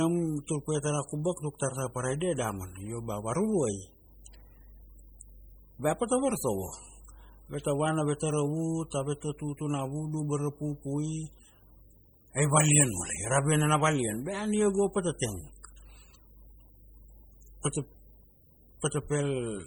nam itur pa ia ta ra Kubak tuk tar ta ra Paraide damana. Io ba a Varuruai, bea pata vartovo, ave ta vana, ave ta raut, ave ta tutun na vudu ba ra ra pupui, ai valian mulai, a ravian nana valian, bea ania go pata tank, pata, pata pel